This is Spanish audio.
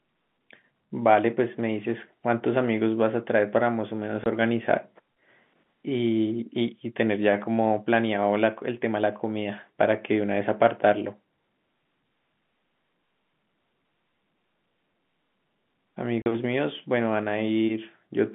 Vale, pues me dices cuántos amigos vas a traer para más o menos organizar y, y- y tener ya como planeado la el tema de la comida para que de una vez apartarlo. Amigos míos, bueno, van a ir, yo